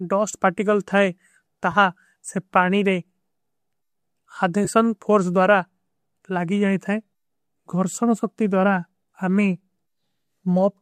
Dust particle ଥାଈ ତହାଁ। ସେ ପାନୀ ରେ ଅଧେସନ ଫୋର୍ସ ଦ୍ଵାରା ଲାଗୀ ଜାନୀ ଥାଈ ଘର୍ଷନୋ ସକ୍ତୀ। ଦ୍ଵାରା ହମେଂ ମପ